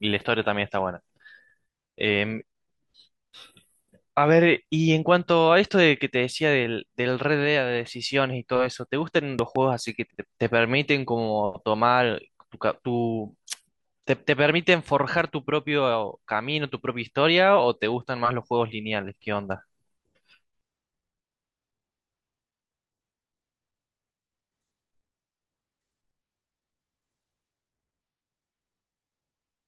y la historia también está buena. Eh, a ver, y en cuanto a esto de que te decía del, del Red Dead de decisiones y todo eso, ¿te gustan los juegos así que te, te permiten como tomar tu, ca- tu- te, te permiten forjar tu propio camino, tu propia historia, o te gustan más los juegos lineales? ¿Qué onda?